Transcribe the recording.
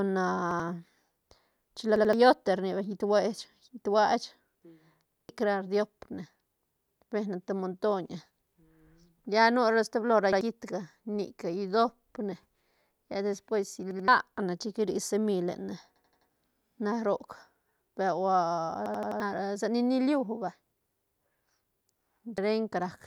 con chilacayote rni beñ llit huech- llit huech nic ra rdiopne be ne te montoñ lla nu ra steblo ra llitga nic idopne lla despues ilane chic rri semi lenne na roc beu sa ni niliu vay renca rac